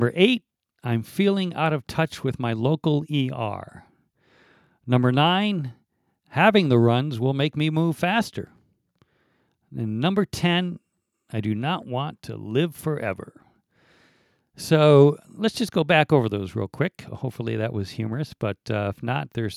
eight, I'm feeling out of touch with my local ER. Number nine, Having the runs will make me move faster. And number 10, I do not want to live forever. So let's just go back over those real quick. Hopefully that was humorous, but uh, if not, there's